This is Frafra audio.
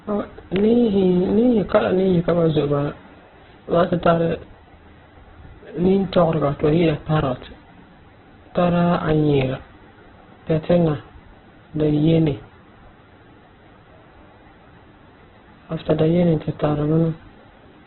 Om, niisi, kalam niisi ka ba'am zo'e bala. Tu tari niintɔgerega ti ba yi'ira ti parrot. Tara anyiira, Pɛtiŋa, dayene. After dayene tu tari bunɔ